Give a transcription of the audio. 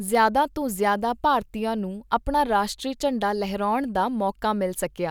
ਜ਼ਿਆਦਾ ਤੋਂ ਜ਼ਿਆਦਾ ਭਾਰਤੀਆਂ ਨੂੰ ਆਪਣਾ ਰਾਸ਼ਟਰੀ ਝੰਡਾ ਲਹਿਰਾਉਣ ਦਾ ਮੌਕਾ ਮਿਲ ਸਕਿਆ।